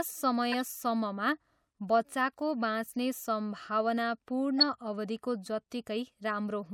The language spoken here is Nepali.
समयसम्ममा, बच्चाको बाँच्ने सम्भावना पूर्ण अवधिको जत्तिकै राम्रो